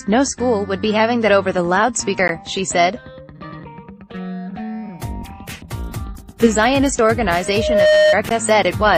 no school would be having that over the loudspeaker, she said. The Zionist Organization of America said it was